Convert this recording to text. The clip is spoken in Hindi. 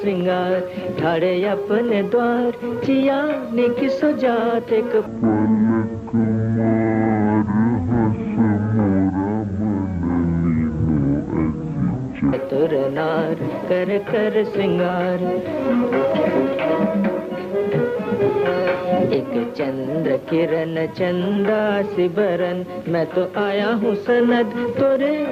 श्रृंगार ठाड़े अपने द्वार जिया निक सुजात एक पलक मार हंस मोरा मन लीनो ऐसी चतुर नार कर कर श्रृंगार एक चंद्र किरण चंदा सिबरन मैं तो आया हूँ सनद तोरे